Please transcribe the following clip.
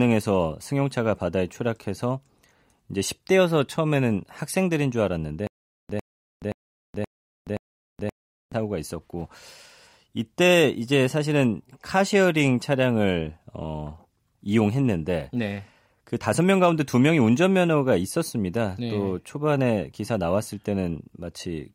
강릉에서 승용차가 바다에 추락해서 이제 10대여서 처음에는 학생들인 줄 알았는데 사고가 있었고 이때 이제 사실은 카시어링 차량을 어, 이용했는데 네. 그 다섯 명 가운데 두 명이 운전면허가 있었습니다. 네. 또 초반에 기사 나왔을 때는 마치